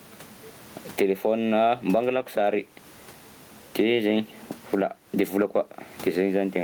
telefaonina mba angalako sary de zainy, vola de vola koa de zainy zany